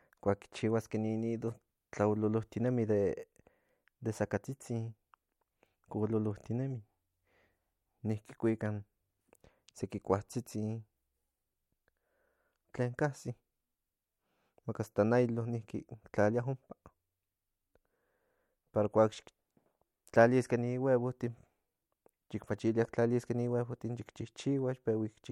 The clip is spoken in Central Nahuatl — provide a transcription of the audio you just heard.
kuak ki chihuaske ni nido tlaololotinemi de zacatsitsin cololotinemi niki kuika seki kuatsitsin tlen kasi maka hasta nailo niki ki tlalia ompa kuak xic tlaliske ni huevotin yic machilia tlaliske ni huevotin xic chichihua yi pehui